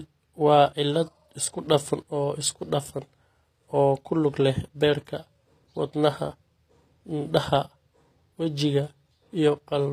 waa cillad isku dhafan oo isku dhafan oo ku lug leh beerka, wadnaha, indhaha, wejiga, iyo